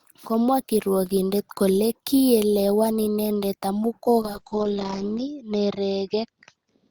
Komwa kirwogindet kole kiielewan inendet amu kokakolaany neregek